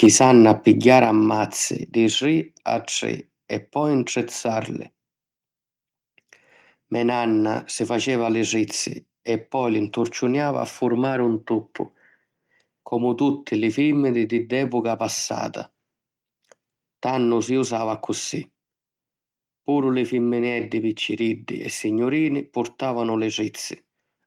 s'hannu a pigghiari a mazzi di tri a tri e poi ntrizzarli. Me nanna si faceva li trizzi e po' lì nturciunava a furmari un tuppu, comu tutti li fìmmini di dd'èpuca passata; tannu si usava accussì. Puru li fimmineddi picciriddi e signurini purtàvanu li trizzi,